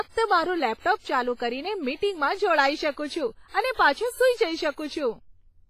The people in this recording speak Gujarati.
ફક્ત મારું લેપટોપ ચાલુ કરીને મીટિંગમાં જોડાઈ શકું છું અને પાછો સૂઈ જઈ શકું છું.